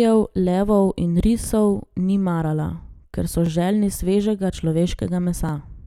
levov in risov ni marala, ker so željni svežega človeškega mesa.